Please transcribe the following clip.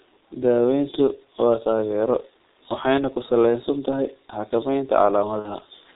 Daawadu waa taageero waxayna ku salaysan tahay xakamaynta calaamadaha.